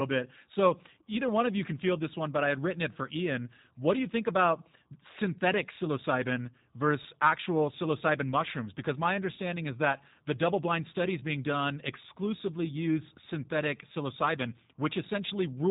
bit. So, either one of you can field this one, but I had written it for Ian. What do you think about synthetic psilocybin versus actual psilocybin mushrooms? Because my understanding is that the double blind studies being done exclusively use synthetic psilocybin, which essentially rules